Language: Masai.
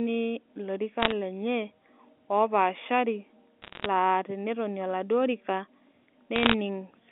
ilorikan lenye opaashari laa tenetonie oladuo orika nening